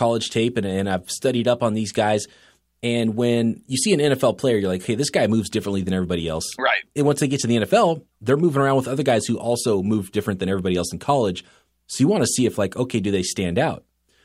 college tape and, and I've studied up on these guys, and when you see an NFL player, you're like, hey, this guy moves differently than everybody else. Right. And once they get to the NFL, they're moving around with other guys who also move different than everybody else in college. So you want to see if, like, okay, do they stand out?